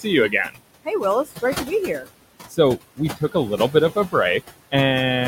see you again. Hey, Willis. Great to be here. So, we took a little bit of a break. And